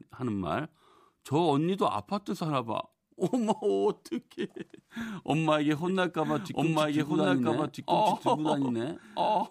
하는 말. 저 언니도 아파트 살아봐. 어머, 어떡해. 엄마에게 혼날까봐 뒤꿈치 들고 다니네. 어,